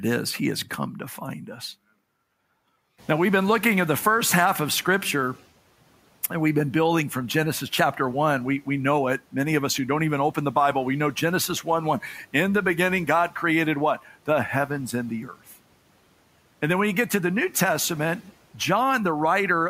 is. He has come to find us. Now, we've been looking at the first half of Scripture and we've been building from Genesis chapter one. We, we know it. Many of us who don't even open the Bible, we know Genesis 1 1. In the beginning, God created what? The heavens and the earth. And then when you get to the New Testament, John, the writer